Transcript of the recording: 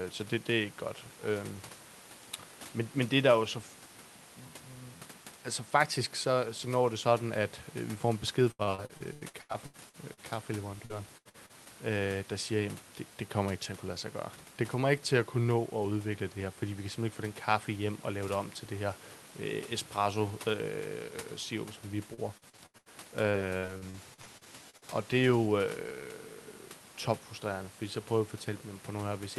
Øh, så det, det er ikke godt. Øh, men, men det der jo så... Altså faktisk, så, så når det sådan, at øh, vi får en besked fra øh, kaffen, øh, kaffeleverandøren, øh, der siger, at det, det kommer ikke til at kunne lade sig gøre. Det kommer ikke til at kunne nå at udvikle det her, fordi vi kan simpelthen ikke få den kaffe hjem og lave det om til det her øh, espresso-sirup, øh, som vi bruger. Øh, og det er jo øh, frustrerende, fordi så prøver jeg at fortælle dem, på nu her, hvis